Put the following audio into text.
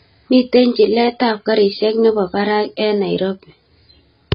Miten chilet ab karishek nebo barak en nairobi